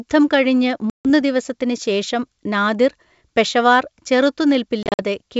യുദ്ധം കഴിഞ്ഞ് മൂന്ന് ദിവസത്തിന് ശേഷം നാദിർ, പെഷവാർ ചെറുത്തുനിൽപ്പില്ലാതെ